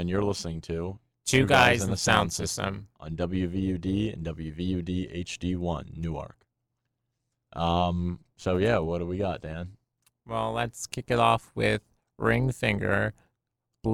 And you're listening to Two, Two Guys, Guys in the Sound System. System. on WVUD and WVUD HD1 Newark. Um. So, yeah, what do we got, Dan? Well, let's kick it off with Ring Finger